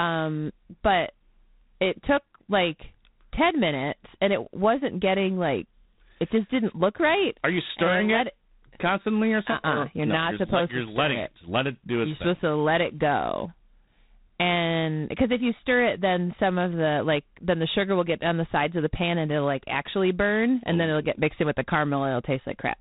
Um, but it took like ten minutes, and it wasn't getting like it just didn't look right. Are you stirring it? constantly or something? Uh-uh. you're no, not you're supposed to stir it. it. Just let it do its You're thing. supposed to let it go. And because if you stir it, then some of the like, then the sugar will get on the sides of the pan and it'll like actually burn, and oh. then it'll get mixed in with the caramel. And it'll taste like crap.